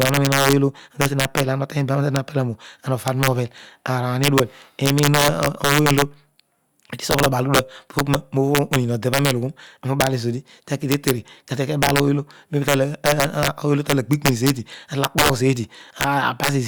ooy olo omatu tueni apal a- a utuchy ibam olo ana tatuchi ajelom obio ana ova dio nobel arani odual inin awony olo inin awoony olo ana ughol abaal olo odual poghool obha onin lo debho aami aloghon nami ubal nio eodi teki ebal ooy olo tatolagbikine ni zeedi abasa